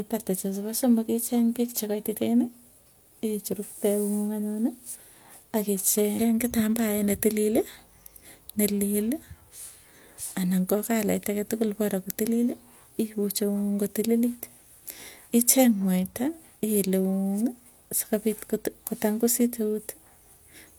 itarte chepo somok icheng peek chekaititeni ichurukte eung'uung anyun. Akicheng kitambaet netilil, neleli anan ko kalait agee tukul bora kotilili ipuch eunguung kotililit, icheng mwaita akiil eung'ung'ii sikopit kotangusit euti